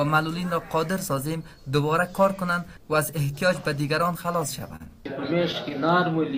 و معلولین را قادر سازیم دوباره کار کنند و از احتیاج به دیگران خلاص شوند همیش که نارملی